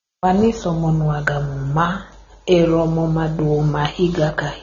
wan isomo nwaga muma e romo maduong' ma higa ka